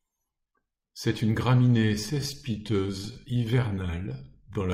C’est une graminée cespiteuse hivernale dont